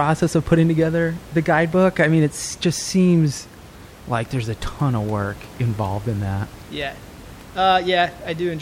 process of putting together the guidebook? I mean, it just seems like there's a ton of work involved in that. Yeah. Uh, yeah, I do